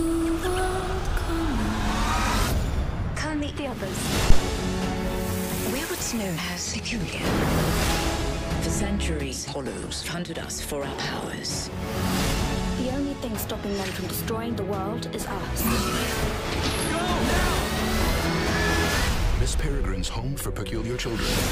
world coming. Come meet the others. We're what's known as peculiar. For centuries, Hollows hunted us for our powers. The only thing stopping them from destroying the world is us. Miss Peregrine's Home for Peculiar